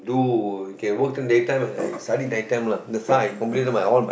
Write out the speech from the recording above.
do can work day time and I study night time lah that's how I completed all my